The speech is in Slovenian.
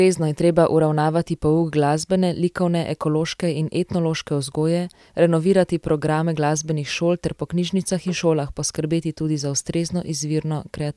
ustrezno je treba uravnavati pouk glasbene, likovne, ekološke in etnološke vzgoje, renovirati programe glasbenih šol ter po knjižnicah in šolah poskrbeti tudi za ustrezno izvirno